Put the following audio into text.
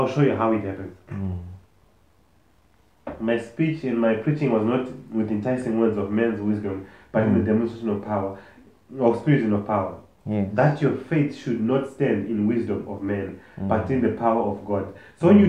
show you how it happens." Mm. My speech and my preaching was not with enticing words of men's wisdom, but mm. the demonstration of power, of spiritual power that your faith should not stand in wisdom of men, mm. but in the power of God. So mm. when you